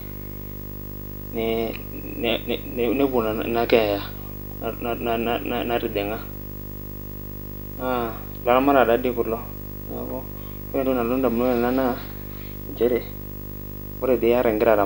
nepuobinakeeya na laramatak taa kullo ore entoki nalotu ndamunot nanchere ore piata ingira